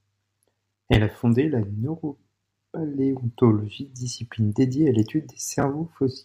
Elle a fondé la neuropaléontologie, discipline dédiée à l'étude des cerveaux fossiles.